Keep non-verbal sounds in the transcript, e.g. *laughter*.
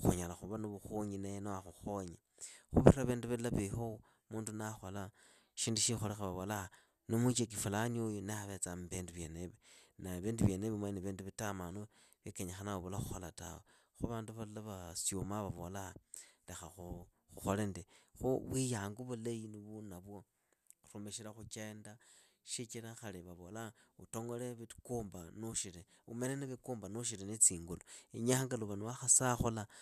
khunyala khuva na vukhonyi naye noho akhukhonye. Khuvira vindu vila viiho. shindu nishikholekha vavola nimucheki fulaniuyu avetsaa mbindu vyenivi. Na vindu vyenivi ni vindu vitamanu vya khuvula khola tawe. Khu vandu vala vaasyuma vavola lekha khukhole ndi. Khu vuyangu vulahi nuunavwo rumikhila khuchenda shi hira khali vavolaa *hesitation* umenene vikumba nuushiri na tsingulu. Inyanga yuuva ni wakhasakhula